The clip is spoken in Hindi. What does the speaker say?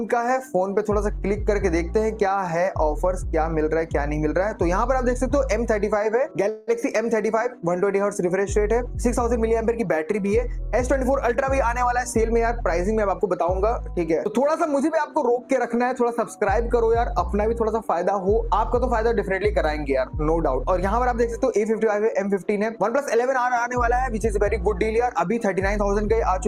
का है फोन पे थोड़ा सा क्लिक करके देखते हैं क्या है ऑफर्स क्या मिल रहा है क्या नहीं मिल रहा है तो तो यहाँ पर आप देख सकते हो एम थर्टी फाइव है Galaxy M thirty five one twenty hertz refresh rate है सिक्स थाउजेंड मिली एम्पेयर की बैटरी भी है एस ट्वेंटी फोर अल्ट्रा भी आने वाला है सेल में यार प्राइसिंग में आपको बताऊंगा ठीक है तो थोड़ा सा मुझे भी आपको रोक के रखना है थोड़ा सब्सक्राइब करो यार अपना भी थोड़ा सा फायदा हो आपका तो फायदा डेफिनेटली कराएंगे यार नो डाउट और यहाँ पर आप देख सकते हो A fifty five M fifteen है वन प्लस इलेवन आर आने वाला है which is very good deal यार अभी थर्टी नाइन थाउजेंड का आ